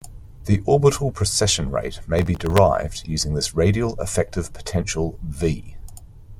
The orbital precession rate may be derived using this radial effective potential "V".